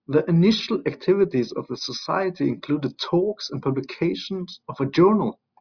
The initial activities of the Society included talks and publication of a journal.